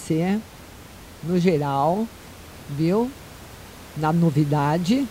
você, no geral, viu? Na novidade